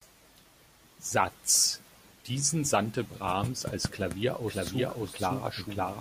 Satz, diesen sandte Brahms als Klavierauszug an Clara Schumann.